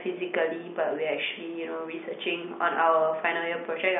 physically but we're actually you know researching on our final year project